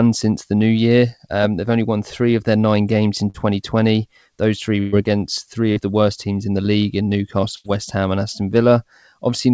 since the new year. Um, they've only won three of their nine games in 2020. Those three were against three of the worst teams in the league in Newcastle, West Ham, and Aston Villa. Obviously,